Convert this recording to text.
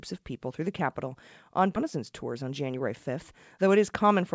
of people through the Capitol on reconnaissance tours on January 5th, though it is common for